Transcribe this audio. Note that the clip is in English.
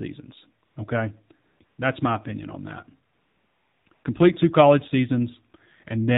seasons. Okay? That's my opinion on that complete two college seasons, and